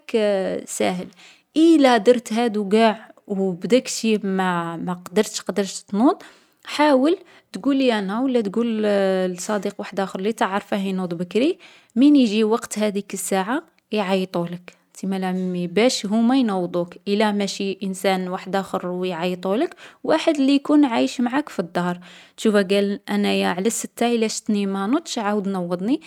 ساهل. إلا درت هادو قاع و بذاك الشي ماقدرتش تنوض، حاول تقلي أنا ولا تقول لصديق وحداخر ليك اللي تعرفه ينوض بكري. مين يجي وقت هاذيك الساعة يعيطولك مالا باش هوما ينوضوك. إلا ماشي انسان وحداخر و يعيطولك، واحد اللي عايش معاك في الدار. قال أنايا على الستة الا شتني مانضتش عاود نوضني،